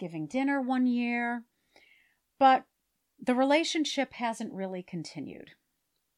dinner one year. But the relationship hasn't really continued.